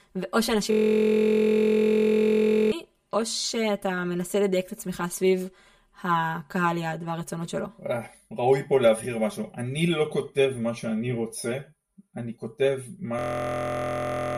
או שאנשים או שאתה מנסה לדייק את עצמך סביב הקהל יעד והרצונות שלו. אה, ראוי פה להבהיר משהו. אני לא כותב מה שאני רוצה, אני כותב מה